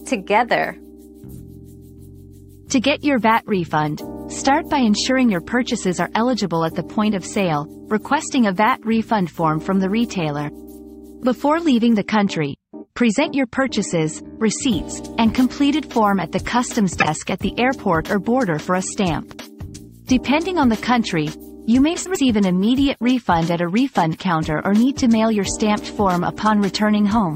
together. To get your VAT refund, start by ensuring your purchases are eligible at the point of sale, requesting a VAT refund form from the retailer. Before leaving the country, present your purchases, receipts, and completed form at the customs desk at the airport or border for a stamp. Depending on the country, you may receive an immediate refund at a refund counter or need to mail your stamped form upon returning home.